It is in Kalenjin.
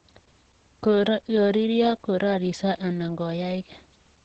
koririo, kororiso anan koyangei''.